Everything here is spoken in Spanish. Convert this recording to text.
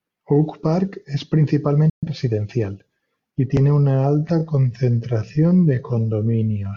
Oak park es principalmente residencial, y tiene una alta concentración de condominios.